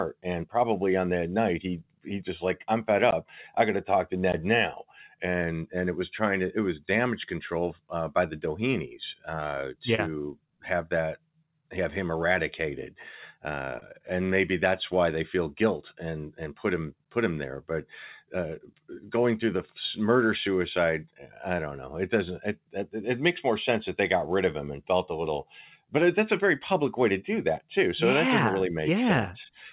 and probably on that night he he just like I'm fed up. I got to talk to Ned now, and and it was trying to it was damage control uh, by the Doheny's uh, to yeah have that have him eradicated uh, and maybe that's why they feel guilt and and put him put him there but uh, going through the murder suicide i don't know it doesn't it, it, it, makes more sense if they got rid of him and felt a little but it, that's a very public way to do that too so yeah, that doesn't really make yeah, sense